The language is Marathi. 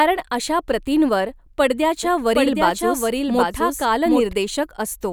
कारण अशा प्रतींवर पडद्याच्या वरील बाजूस मोठा कालनिर्देशक असतो.